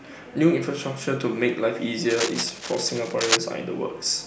new infrastructure to make life easier is for Singaporeans are in the works